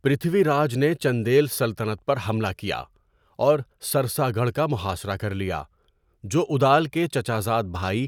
پرتھوی راج نے چندیل سلطنت پر حملہ کیا اور سرساگڑھ کا محاصرہ کر لیا، جو اُدال کے چچا زاد بھائی